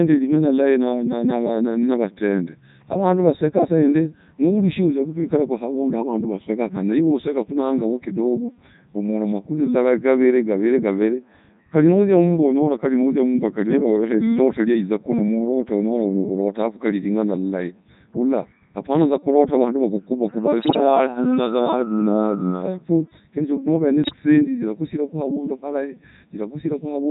Huvunalimenyaa vulai nawatend avanduu wasekuu saindii nolishah uzia kwikarako avunduu yaavanduu wasekaah kandii naiv usekanangavoo kindogoo umolomanga nangavoo kuu lilah gavirii gavirii gavirii karii nozia karii nozia mmmbah kari nozia mmmbah livaa lundotoo yaizakuu lundotoo yaizakuu mlootoo unyolahku ulolahku ling'anah lilai ulah hapana kulotaa vanduu wakubakuba chigirah wadunyaaa vuzaa wandunyaa dahv kuu nauv nazisendii zirakushirah avunduu alaii zirakushirah avunduu